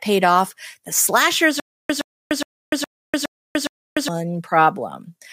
paid off. The slashers one problem